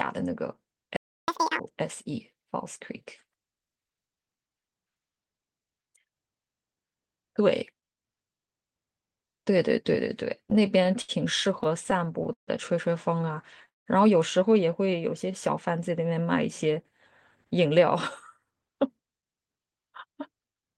假的那个 F A L S E False Creek。对，对对对对对，那边挺适合散步的，吹吹风啊。然后有时候也会有些小贩在那边卖一些饮料。